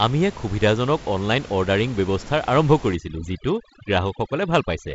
আমি এক সুবিধাজনক অনলাইন অৰ্ডাৰিং ব্যৱস্থাৰ আৰম্ভ কৰিছিলো যিটো গ্ৰাহকসকলে ভাল পাইছে।